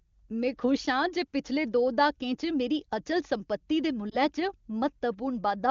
में खुश आं जे पिछले दो द्हाकें च मेरी अचल संपत्ति दे मुल्लै च म्हत्तवपूर्ण बाद्धा